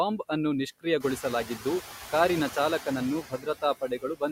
bomb ಅನ್ನು ನಿಷ್ಕ್ರಿಯಗೊಳಿಸಲಾಗಿದ್ದು, ಕಾರಿನ ಚಾಲಕನನ್ನು ಭದ್ರತಾ ಪಡೆಗಳು